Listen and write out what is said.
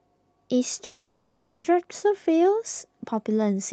is Strepsils popular in